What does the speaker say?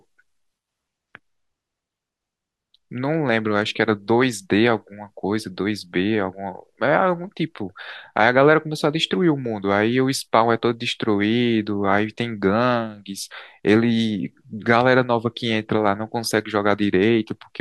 Não lembro, acho que era 2D alguma coisa, 2B, alguma, é algum tipo. Aí a galera começou a destruir o mundo. Aí o spawn é todo destruído, aí tem gangues. Ele, galera nova que entra lá não consegue jogar direito porque